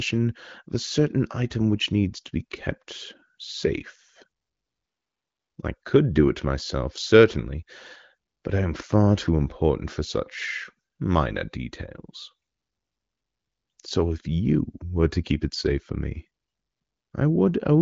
possession of a certain item which needs to be kept safe. I could do it myself, certainly, but I am far too important for such minor details. So if you were to keep it safe for me, I would owe